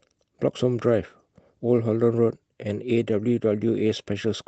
Bloxhome Drive Old Holland Road and A W W A Special